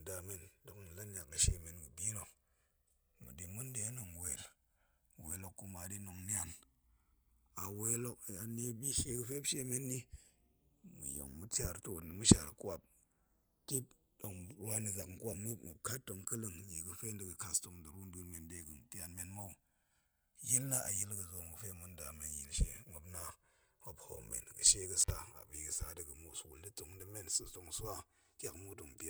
ma̱nda men dok ɗin la niang ga̱shie men ga̱ɓi nna̱, ma̱ ɗin ma̱nɗe nɗa̱a̱n weel, weel hok kuma ɗin tong nian, aweel hok mnie bishie ga̱pe muop shie men nni, ma̱yong mashaar twool nda̱ ma̱shaar kwap dip tong ma̱rwan yi zak nkwam muop, muop kat tong kelleng nnie ga̱fe nda ga̱kas tong ru nɗa̱a̱n men dega̱n pyan men mou, yil nna̱ a yil gazaam ga̱fe ma̱nda men ya̱a̱l shie muop na, muop horom mmen ga̱shie gatsa, a bi ga̱sa ta̱ ga̱moos wul da̱ twoot nda̱ men tong sa̱ tong swa tyak muk tong pya